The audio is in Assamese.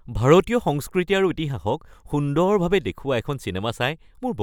ভাৰতীয় সংস্কৃতি আৰু ইতিহাসক সুন্দৰভাৱে দেখুওৱা এখন চিনেমা চাই মোৰ